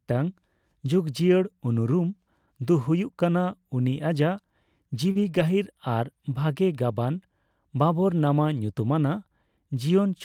ᱢᱤᱫᱴᱟᱝ ᱡᱩᱜᱡᱤᱭᱟᱹᱲ ᱩᱱᱩᱨᱩᱢ ᱫᱚ ᱦᱳᱭᱳᱜ ᱠᱟᱱᱟ ᱩᱱᱤ ᱟᱭᱟᱜ ᱡᱤᱣᱤ ᱜᱟᱹᱦᱤᱨ ᱟᱨ ᱵᱷᱟᱜᱮ ᱜᱟᱵᱟᱱ 'ᱵᱟᱵᱚᱨᱱᱟᱢᱟ' ᱧᱩᱛᱩᱢ ᱟᱱᱟᱜ ᱡᱤᱭᱚᱱᱪᱚᱨᱤᱛᱮ